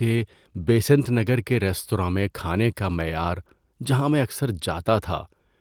کہ بیسنٹ نگر کے ریستوراں میں کھانے کا معیار، جہاں میں اکثر جاتا تھا،